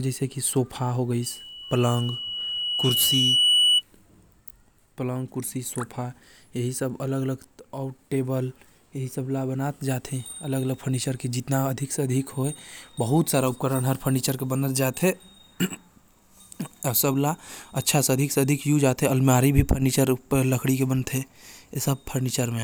खमार आदि के होथे।